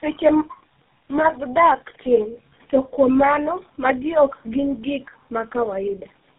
seche mag dak tin , to kuom mano magi ok gin gik ma kawaida